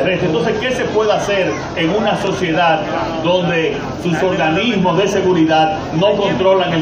terrestre. Entonces, ¿qué se puede hacer en una sociedad donde sus organismos de seguridad no controlan el